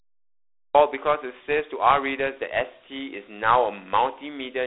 all because it says to our readers that S T is now a multimedia